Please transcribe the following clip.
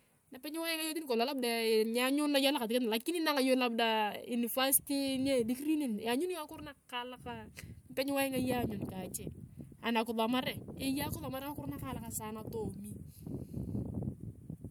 Nape niwainga yong tani kolong labda nyeanyuna alokatikat lakini ninang iyong labda university ni edigrii neni iyanyuni iyong ngakino nakaalak nape niwainga iyong anyun kaache anakusomare eyei akisomare ngakiro nakaalak saana tooma.